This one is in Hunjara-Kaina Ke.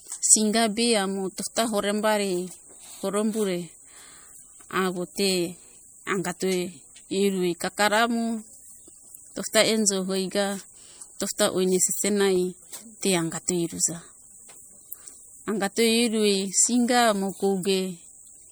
singa be amo tofota horembari korombure awo te angatoe irue kakara mo tofota enjo hoiga tofota oine sisena ai te angato iruja angato eruei singa amo koge